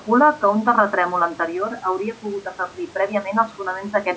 que un terratrèmol anterior hauria pogut afeblir prèviament els fonaments d'aquests